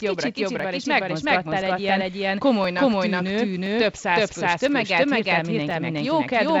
kicsit jobbra, kicsit balra, és megmozgattál egy ilyen komolynak tűnő, több száz fős tömeget, hirtelen mindenkinek jó kedveled,